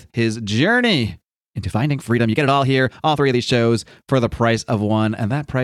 his journey into finding freedom. You get it all here, all three of these shows for the price of one. And that price